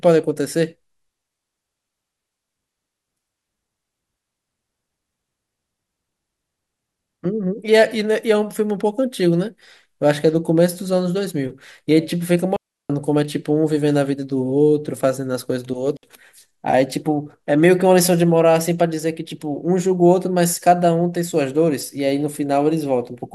pode acontecer. Uhum. E, é, e, né, e é um filme um pouco antigo, né? Eu acho que é do começo dos anos dois mil E aí, tipo, fica mostrando como é, tipo, um vivendo a vida do outro, fazendo as coisas do outro. Aí, tipo, é meio que uma lição de moral, assim, pra dizer que, tipo, um julga o outro, mas cada um tem suas dores. E aí, no final, eles voltam pro